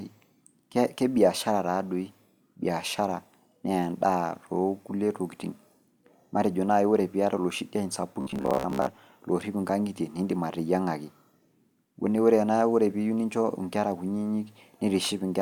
kebiashara taadoi, biashara nendaa tookulie tokitin. Matejo nai ore piata loshi diein sapuki loramata loorrip ing'ang'itie nindim ateyieng'aki. Neaku ore piiyu nincho nkera kunyinyi neitiship inkera